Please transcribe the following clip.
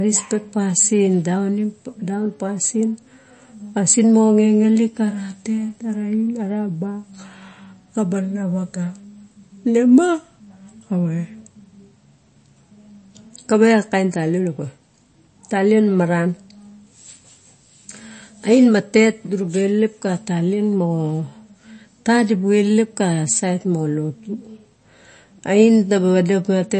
respect pasin, daun daunim pasin, pasin moxa ngengelik kara tet, ara an, ara barok ka balane vaga kavae akain talien epa, talen maran. ain ma tet dura ba elelep ka talien moxa, ta dibu elelep ka saet moxa lotu. Oin taba vade apa a tet